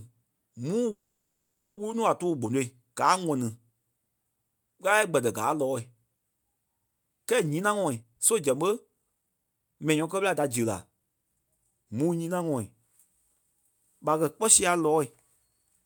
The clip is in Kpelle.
Mûu wulu-nuu a tóo gbonôi gaa a ŋɔni. Ɣâla e gbɛtɛ gâa lɔɔ̂i. Kɛɛ nyînaŋɔɔ so zɛŋ ɓé mɛni ǹyɔ́ɔ kɛ ɓela da ziɣe la. Mûu nyînaŋɔɔ. ɓa kɛ́ kpɔ́ sia lɔɔ̂i